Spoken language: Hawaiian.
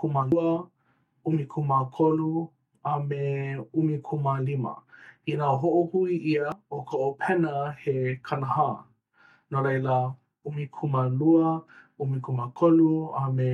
ʻumikūmālua, ʻumikūmākolu, a me ʻumikūmālima. Inā hoʻohui ʻia, ʻo ka hopena he kanahā. No laila, ʻumikūmālua, ʻumikūmākolu, a me